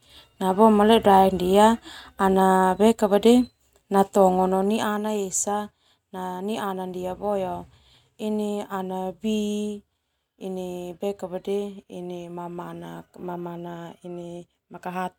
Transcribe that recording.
ndia natongo no ni'iana esa na ni'iana ndia boe ana bi mamanak ini makahatuk.